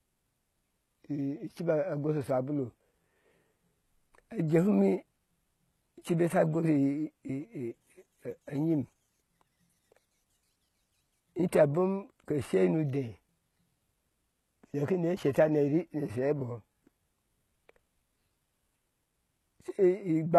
icibi a gosho sabulu a jehumi icibi ye sha goshi i i i a nyum ente a bom ke shai nu dei dake ne sheta nerii ne shɛbɔ shi ii